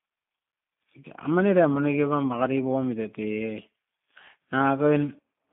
te amanire manike pam makari pauamit eteie. Nanga kain